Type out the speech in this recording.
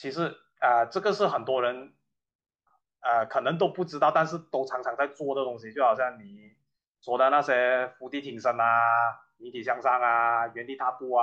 其实啊、呃这个是很多人呃，可能都不知道，但是都常常在做的东西，就好像你说的那些伏地挺身啊、引体向上啊、原地踏步